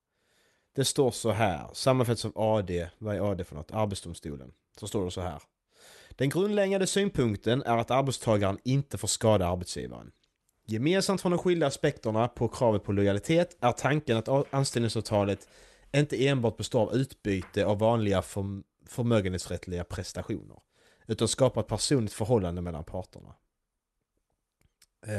det står så här, sammanfattat som AD, vad är AD för något? Arbetsdomstolen. Så står det så här. Den grundläggande synpunkten är att arbetstagaren inte får skada arbetsgivaren. Gemensamt från de skilda aspekterna på kravet på lojalitet är tanken att anställningsavtalet inte enbart består av utbyte av vanliga förmögenhetsrättsliga prestationer utan skapar ett personligt förhållande mellan parterna.